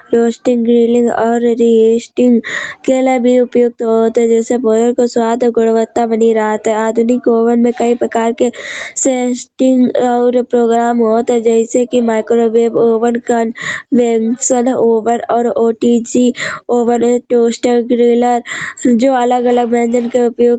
Roasting grilling और reheating के लाये भी उपयुक्त होत है। जिससे भोजन के स्वाद गुणवत्ता बनी रहत है। आधुनिक ओवन में कई प्रकार के सेंसिंग और प्रोग्राम होत है। जैसे कि माइक्रोवेव ओवन का वेर्शन ओवन और ओटीजी ओवन टोस्टर ग्रिलर। जो अलग अलग व्यंजन के उपयुक्त